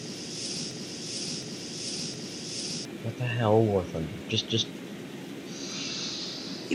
What the hell, War Thunder? Just, just... Keep